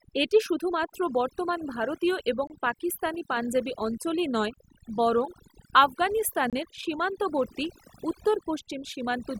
এটি শুধুমাত্র বর্তমান ভারতীয় এবং পাকিস্তানি পঞ্জাবি অঞ্চলই নয় বরং আফগানিস্তানের সীমান্তবর্তী উত্তর পশ্চিম সীমান্ত